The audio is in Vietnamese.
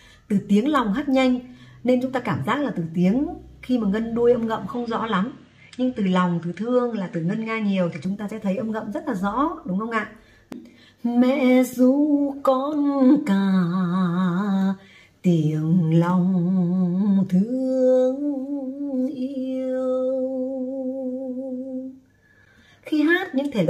từ tiếng lòng hát nhanh nên chúng ta cảm giác là từ tiếng khi mà ngân đuôi âm ngậm không rõ lắm nhưng từ lòng từ thương là từ ngân nga nhiều thì chúng ta sẽ thấy âm ngậm rất là rõ đúng không ạ mẹ ru con cả tiếng lòng thương yêu khi hát những thể